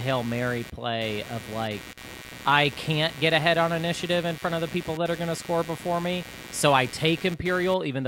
hail mary play of like I can't get ahead on initiative in front of the people that are going to score before me. So I take Imperial, even